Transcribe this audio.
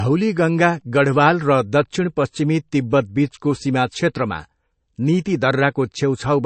धौलीगङ्गा गढवाल र दक्षिणपश्चिमी तिब्बतबिचको सीमा क्षेत्रमा नीति दर्राको छेउछाउबाट